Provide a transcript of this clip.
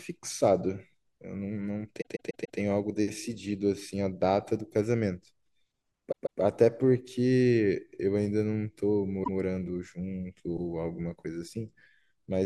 fixado. Eu não, não tenho algo decidido, assim, a data do casamento. Até porque eu ainda não tô morando junto ou alguma coisa assim. mas